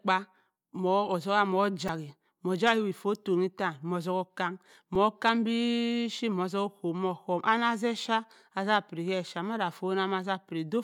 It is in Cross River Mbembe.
ekpa mo ozubua mo chayi. mo chayi for ttonni attan mo zu buo kanng mo kanng bipuyit mo ozubua kwu k’ohohm anna aze epuya aza piri ke epuya mada afonbua aza piri dok